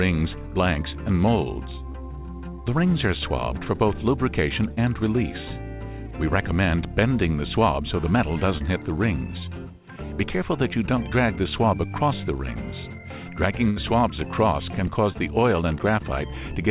rings, blanks, and molds. The rings are swabbed for both lubrication and release. We recommend bending the swab so the metal doesn't hit the rings. Be careful that you don't drag the swab across the rings. Dragging the swabs across can cause the oil and graphite to get